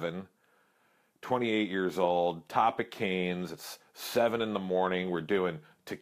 28 years old, top of Canes. It's 7 in the morning. We're doing